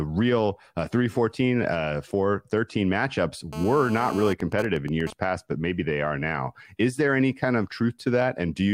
real uh, 314 uh, 413 matchups were not really competitive in years past but maybe they are now is there any kind of truth to that and do you